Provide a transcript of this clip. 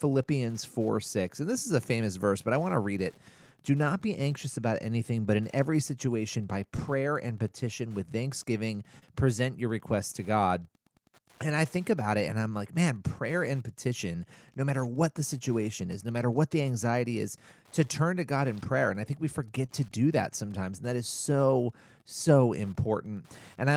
Philippians 4 6, and this is a famous verse, but I want to read it do not be anxious about anything, but in every situation, by prayer and petition with thanksgiving, present your requests to God. And I think about it and I'm like, man, prayer and petition, no matter what the situation is, no matter what the anxiety is, to turn to God in prayer. And I think we forget to do that sometimes. And that is so, so important. And I